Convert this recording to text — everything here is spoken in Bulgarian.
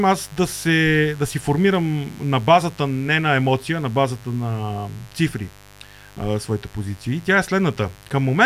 аз да, се, да си формирам на базата не на емоция, на базата на цифри а, своите позиции. И тя е следната. Към